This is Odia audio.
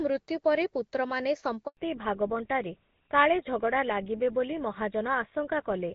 ମୃତ୍ୟୁପରେ ପୁତ୍ରମାନେ ସମ୍ପତ୍ତି ଭାଗବଂଟାରେ କାଳେ ଝଗଡ଼ା ଲାଗିବେ ବୋଲି ମହାଜନ ଆଶଙ୍କା କଲେ ।